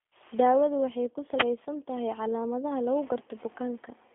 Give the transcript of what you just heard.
Daawadu waxay ku salaysan tahay calaamadaha lagu garto bukaanka.